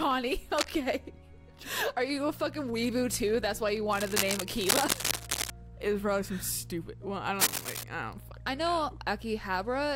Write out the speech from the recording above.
Johnny? Okay. Are you a fucking weeboo too? That's why you wanted the name Akiba. It was probably some stupid. Well, I don't like. I don't. I know, know Akihabara